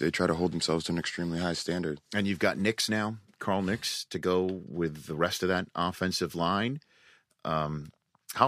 they try to hold themselves to an extremely high standard. And you've got Nicks now, Carl Nicks, to go with the rest of that offensive line. Um, how